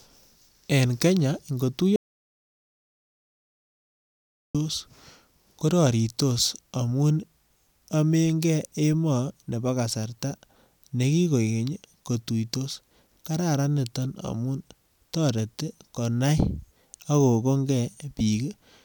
En Kenya, ngotuiya koraritos amun amenge emoo nebo kasarta ne kikoek keny kotuitos. Karan nito amun toreti konai ak kokon ngebiik